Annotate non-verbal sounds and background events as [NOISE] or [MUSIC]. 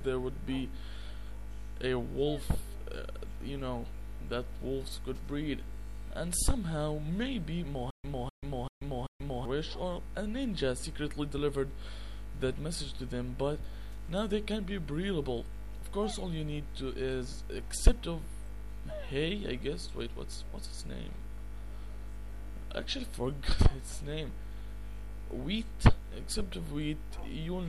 there would be a wolf, uh, you know, that wolves could breed. And somehow, maybe Mojang wish, or a ninja secretly delivered that message to them, but now they can be breedable course all you need to is except of hey I guess wait what's what's his name actually [LAUGHS] forgot his name wheat except of wheat you'll